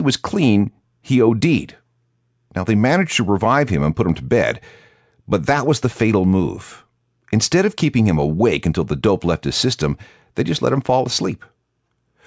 was clean, he OD'd. Now, they managed to revive him and put him to bed, but that was the fatal move. Instead of keeping him awake until the dope left his system, they just let him fall asleep.